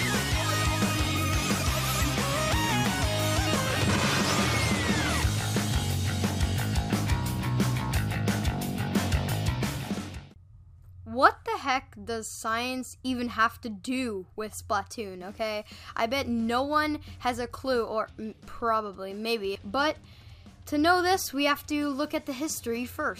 heck does science even have to do with Splatoon, okay? I bet no one has a clue, or probably, maybe. But to know this, we have to look at the history first.